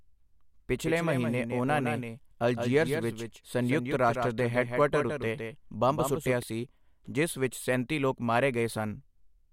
ਪਿਛਲੇ ਮਹੀਨੇ ਉਹਨਾਂ ਨੇ ਅਲਜੀਅਰਸ ਵਿੱਚ ਸੰਯੁਕਤ ਰਾਸ਼ਟਰ ਦੇ ਹੈੱਡਕੁਆਰਟਰ ਉੱਤੇ ਬੰਬ ਸੁੱਟਿਆ ਸੀ ਜਿਸ ਵਿੱਚ ਸੈਂਤੀ ਲੋਕ ਮਾਰੇ ਗਏ ਸਨ।